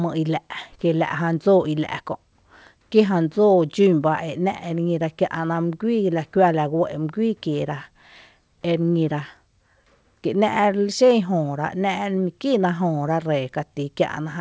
mý ila’ kiela’ jan dsóo ila’ kö’, kí jan dsóo dxún bá e ‘nⱥ’ ere ñíra kiä’na mý guíi la kuⱥⱥ’ la uɇɇ’ mý guíi kieera ere ñíra kí ‘nⱥ’ lixen jööra ‘nⱥ’ remi kína jö¨ra ree katí kiä’na